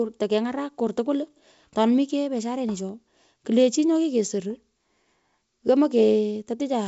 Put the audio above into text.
takeng’arak ker tukwul tona mikeoi biasharanicho kule chi, nyo kikesoro, yomoi ketetecha